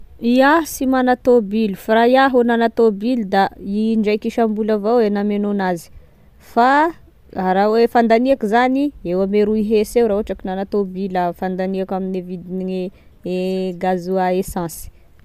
Iaho sy magna tôbily fa raha iaho nagna tôbily da indraiky isam-bola avao nameno anazy, fa raha hoe fandaniako zany eo amy roy hesy eo raha ohatry ka nagna tôbily iaho, fandaniako amine vidine gazoa- esansy.